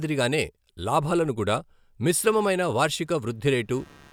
మాదిరిగానే లాభాలను కూడా మిశ్రమమైన వార్షిక వృద్ధి రేటు,